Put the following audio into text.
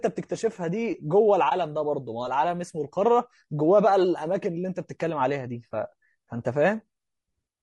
انت بتكتشفها دي جوه العالم ده برضه ما هو العالم اسمه القارة جواه بقى الاماكن اللي انت بتتكلم عليها دي ف... فانت فاهم